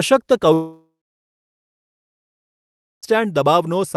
સશક્ત હેન્ડસ્ટેન્ડ દબાવનો